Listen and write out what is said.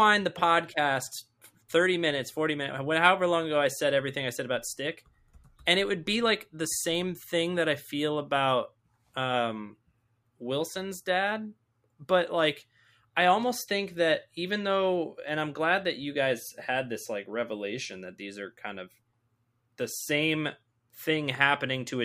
the podcast 30 minutes, 40 minutes, however long ago I said everything I said about Stick. And it would be like the same thing that I feel about um, Wilson's dad. But like, I almost think that even though, and I'm glad that you guys had this like revelation that these are kind of the same thing happening to a